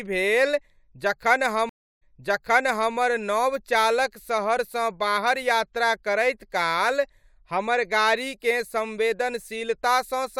भेल जखन हमर नव चालक शहरसँ बाहर यात्रा करैत काल हमर गाड़ीकेँ संवेदनशीलतासँ